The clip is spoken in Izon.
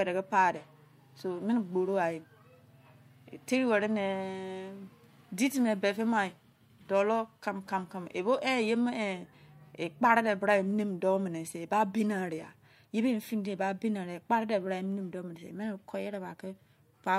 bbq deh so emene gboro ya teni were ne dolo kpane hum du mene sei ye bo fini sei e ba bini ariya pa